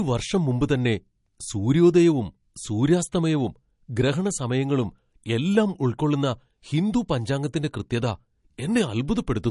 വർഷം മുമ്പ് തന്നെ സൂര്യോദയവും ,സൂര്യാസ്തമയവും, ഗ്രഹണ സമയങ്ങളും എല്ലാം ഉൾക്കൊള്ളുന്ന ഹിന്ദു പഞ്ചാംഗത്തിന്റെ കൃത്യത എന്നെ അത്ഭുതപ്പെടുത്തുന്നു.